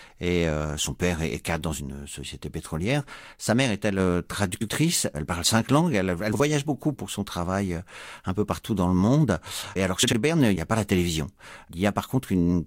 et son père est cadre dans une société pétrolière. Sa mère est elle traductrice, elle parle cinq langues, elle, voyage beaucoup pour son travail un peu partout dans le monde. Et alors chez le Berne, il n'y a pas la télévision. Il y a par contre une